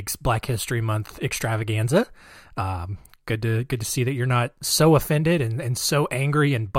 week's Black History Month extravaganza. Um, good to good to see that you're not so offended and, and so angry and